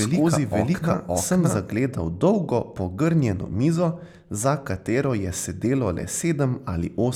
Skozi velika okna sem zagledal dolgo pogrnjeno mizo, za katero je sedelo le sedem ali